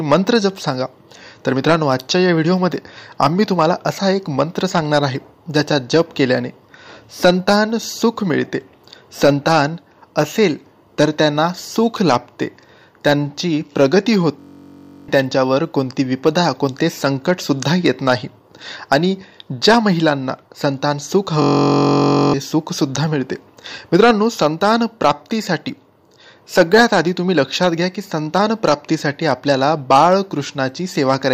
मंत्र जप सांगा तर मित्रांनो आजच्या या व्हिडिओमध्ये आम्ही तुम्हाला असा एक मंत्र सांगणार आहे ज्याचा जप केल्याने संतान सुख मिळते संतान असेल तर त्यांना सुख लाभते त्यांची प्रगती होते त्यांच्यावर कोणती विपदा कोणते संकटसुद्धा येत नाही आणि ज्या महिलांना संतान सुख हवे ते सुखसुद्धा मिळते मित्रांनो संतान प्राप्तीसाठी सगळ्यात आधी तुम्ही लक्षात घ्या की संतान प्राप्तीसाठी आपल्याला बाळकृष्णाची सेवा